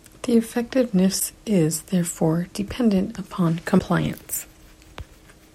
The effectiveness is, therefore, dependent upon compliance.